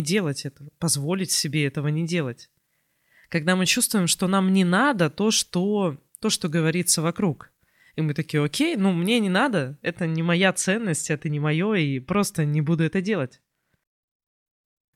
делать этого, позволить себе этого не делать. Когда мы чувствуем, что нам не надо то, что, то, что говорится вокруг. И мы такие, окей, ну мне не надо, это не моя ценность, это не мое, и просто не буду это делать.